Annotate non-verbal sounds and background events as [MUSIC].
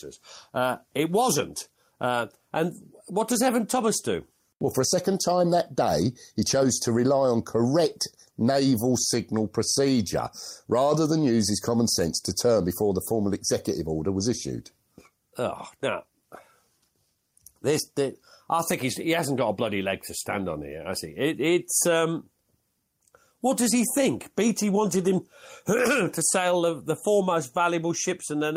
Uh, it wasn't. Uh, and what does Evan Thomas do? Well, for a second time that day, he chose to rely on correct naval signal procedure rather than use his common sense to turn before the formal executive order was issued. Oh, now, this, this I think he hasn't got a bloody leg to stand on here. has he? It, it's um, what does he think? Beatty wanted him [CLEARS THROAT] to sail the, the foremost valuable ships in the